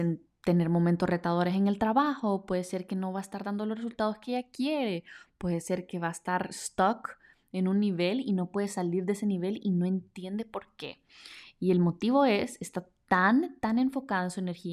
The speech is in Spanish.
tener momentos retadores en el trabajo, puede ser que no va a estar dando los resultados que ella quiere, puede ser que va a estar stuck en un nivel y no puede salir de ese nivel y no entiende por qué. Y el motivo es, está tan, tan enfocada en su energía